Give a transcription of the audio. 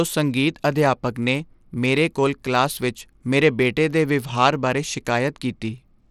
ਸੰਗੀਤ ਅਧਿਆਪਕ ਨੇ ਮੇਰੇ ਕੋਲ ਕਲਾਸ ਵਿੱਚ ਮੇਰੇ ਬੇਟੇ ਦੇ ਵਿਵਹਾਰ ਬਾਰੇ ਸ਼ਿਕਾਇਤ ਕੀਤੀ।